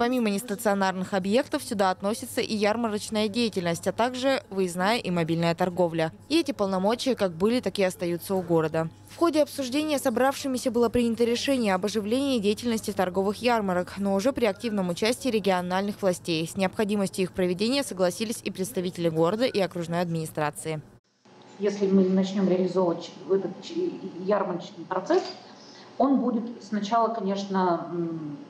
помимо нестационарных объектов сюда относится и ярмарочная деятельность, а также выездная и мобильная торговля. И эти полномочия как были, так и остаются у города. В ходе обсуждения собравшимися было принято решение об оживлении деятельности торговых ярмарок, но уже при активном участии региональных властей. С необходимостью их проведения согласились и представители города, и окружной администрации. Если мы начнем реализовывать этот ярмарочный процесс, он будет сначала, конечно,